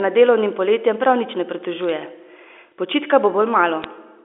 nad delovnim poletjem prav nič ne pritožuje: "Počitka bo bolj malo.